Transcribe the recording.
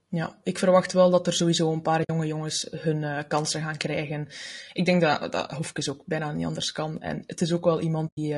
Ja, ik verwacht wel dat er sowieso een paar jonge jongens hun eh, kansen gaan krijgen. Ik denk dat, dat Hofkes ook bijna niet anders kan. En het is ook wel iemand die